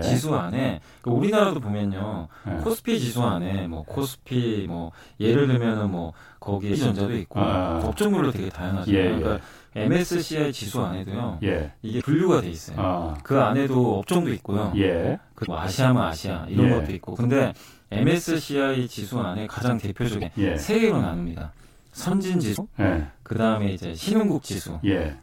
지수 안에 그러니까 우리나라도 보면요. 예. 코스피 지수 안에 뭐 코스피 뭐 예를 들면은 뭐 거기에 전기전자도 있고 아. 업종별로 아, 아. 되게 다양하잖아요. 예, 그러니까 예. MSCI 지수 안에도요. 예. 이게 분류가 돼 있어요. 아. 그 안에도 업종도 있고요. 예. 그 뭐 아시아면 아시아 이런 것도 있고. 근데 MSCI 지수 안에 가장 대표적인 게세 예. 개로 나눕니다. 선진 지수, 예. 그 다음에 이제 신흥국 지수, 예.